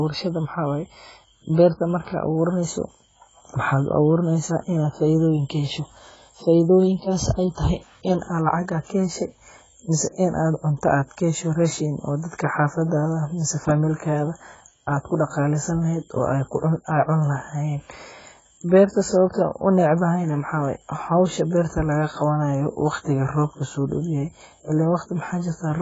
awurashada maxa waye, berta marka awuraneyso, mxad u awuraneysa inad faidoyin kahesho, faidoyinkas ay taxay, in aa lacag aa kaxeshe, mise in aad cunta aad kaxesho, rashiin oo dadka hafadadha mise family aad kudaqaleysan lehed, oo aad cun laxayen, berta sawabta unecbaxayna maxa waye, xowsha berta lagagawanayo wagtiga roobka sodowyaxay, iilen wagti maxa jirta